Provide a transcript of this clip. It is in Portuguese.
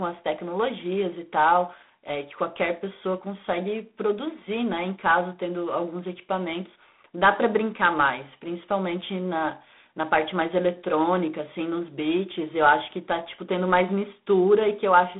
as tecnologias e tal, é que qualquer pessoa consegue produzir, né? Em casa, tendo alguns equipamentos, dá para brincar mais, principalmente na na parte mais eletrônica, assim, nos beats, eu acho que tá, tipo, tendo mais mistura e que eu acho